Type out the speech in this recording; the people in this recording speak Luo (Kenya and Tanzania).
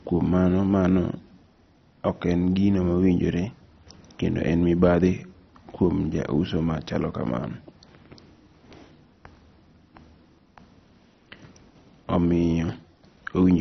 kuom mano mano ok en gino ma owinjore kendo en mibathi kuom jauso machalo kamano. Omiyo owinjo